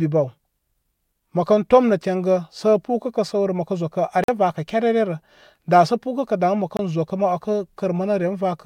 bibaw. Mokən tomnə tengə sə oukə kə səwrə mə kə zəkə are vakə kerererə da sə pukə kə daŋ məkən zakə mə wəka kar mənə ren vakə